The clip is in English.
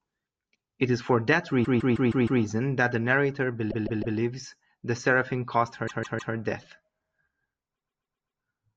It is for that reason that the narrator believes the seraphim caused her death.